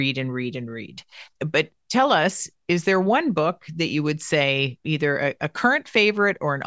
read and read and read. But tell us, is there one book that you would say either a, a current favorite or an